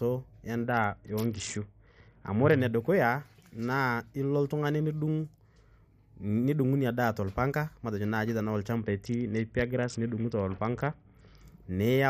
ee ndaa oo nkishuu amu kore nodukuyaa naa iloo ltunganii nidung nidunguu inia daa te lpangaa matejoo naaji lshampa etii nappier grass nudunguu te lpangaa